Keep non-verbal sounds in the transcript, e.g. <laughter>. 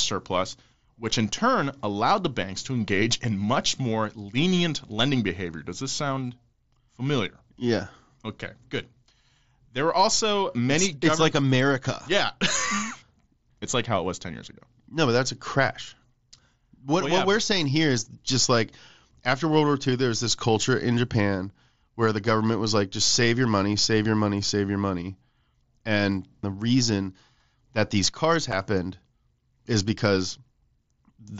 surplus, which in turn allowed the banks to engage in much more lenient lending behavior. Does this sound familiar? Yeah. Okay, good. There were also many. It's, it's like America. Yeah. <laughs> it's like how it was ten years ago. No, but that's a crash. What Well, yeah. what we're saying here is just like after World War II, there was this culture in Japan where the government was like, just save your money, save your money, save your money. And the reason that these cars happened is because the